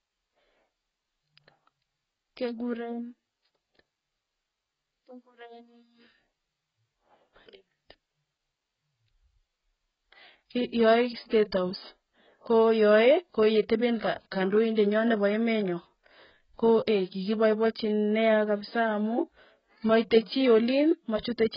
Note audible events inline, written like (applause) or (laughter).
kekureen kekureen paliament (hesitation) yae stet haus, ko yoe koyetepeen ka- kandoinenyo nepo emenyo, ko (hesitation) kikipaipachi neya kapisa amu maite chii oliin, machute chii